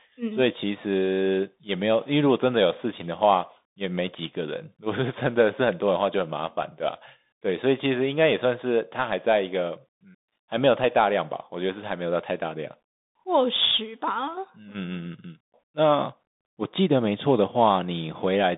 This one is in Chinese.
所以其实也没有。因为如果真的有事情的话，也没几个人。如果是真的是很多的话，就很麻烦，对吧？对，所以其实应该也算是他还在一个，还没有太大量吧。我觉得是还没有到太大量。或许吧。嗯嗯嗯嗯，那。我记得没错的话，你回来